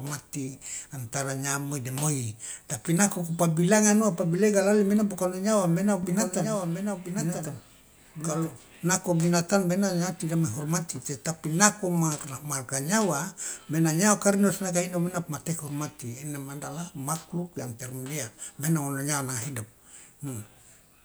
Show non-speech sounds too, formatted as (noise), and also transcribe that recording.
menghormati antara nyawa moi de moi tapi nako kapa bilangan wa pa bilega lalu maena bukan o nyawa maena binatang binatang kalu nako binatang maena nyawa tidak menghormati tetapi nako (unintelligible) nyawa maena nyawa karnosnaga ino mana poma teke hormati ena ma dala makluk yang termulia maena ngone nyawa nanga hidup.